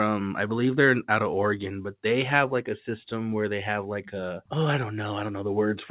from, I believe they're out of Oregon, but they have like a system where they have like a, oh, I don't know, I don't know the words for